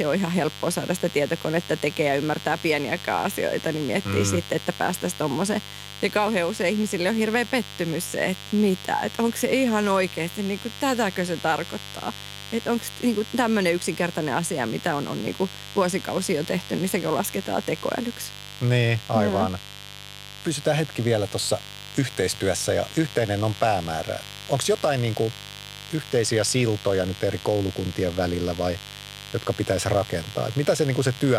ole ihan helppoa saada sitä tietokonetta tekee ja ymmärtää pieniäkään asioita, niin miettii mm. sitten, että päästäisiin tuommoiseen. Ja kauhean usein ihmisille on hirveä pettymys se, että mitä, että onko se ihan oikeasti, niin kuin tätäkö se tarkoittaa, että onko niin kuin tämmöinen yksinkertainen asia, mitä on, on niin kuin vuosikausia jo tehty, niin sekin lasketaan tekoälyksi. Niin, mm. aivan. Mm. Pysytään hetki vielä tuossa yhteistyössä ja yhteinen on päämäärä, Onko jotain niin kuin yhteisiä siltoja nyt eri koulukuntien välillä vai jotka pitäisi rakentaa? Et mitä se, niin kuin se